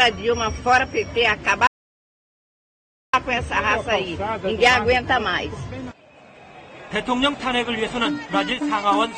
Dilma, fora PT, acabar com essa raça aí. Ninguém aguenta mais. 대통령 탄핵을 위해서는 브라질 상하원